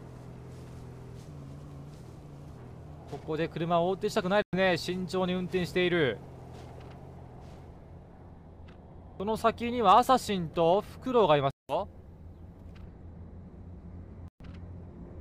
ここで車を横転したくないね慎重に運転しているその先にはアサシンとフクロウがいまよ